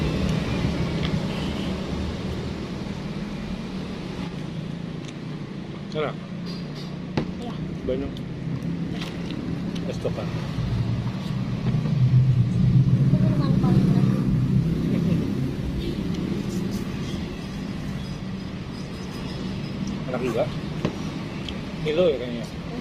Enak? Iya. Banyak. Es tokan. Enak juga. Milo ya kayaknya.